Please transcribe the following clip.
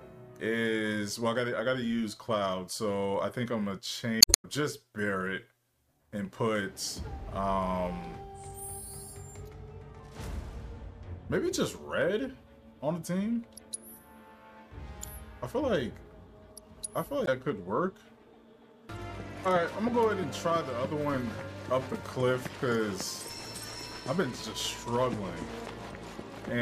is, well, I gotta, I gotta use Cloud. So I think I'm gonna change just Barrett and put, um, maybe just Red on the team. I feel like, I feel that could work. All right, I'm gonna go ahead and try the other one up the cliff because I've been just struggling.